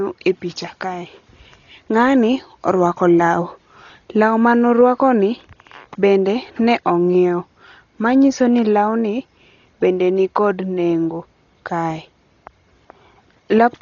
e picha kae. Ng'ani orwako law. Law manorwakoni bende ne ong'iew. Manyiso ni lawni bende ni kod nengo kae. Laptop